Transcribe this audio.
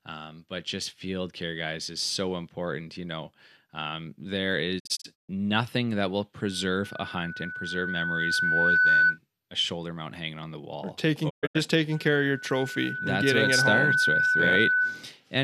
Um, but just field care, guys, is so important. You know. Um, there is nothing that will preserve a hunt and preserve memories more than a shoulder mount hanging on the wall. Or taking or, care, just taking care of your trophy. That's getting what it, it starts home. with, right? Yeah.